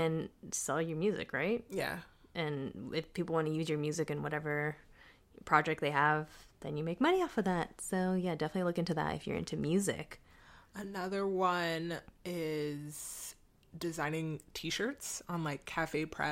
sell your music, right? Yeah. And if people want to use your music in whatever project they have, then you make money off of that. So yeah, definitely look into that if you're into music. Another one is designing t-shirts on like CafePress